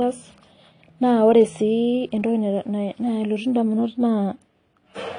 na ore si entoki nalotu indamunot na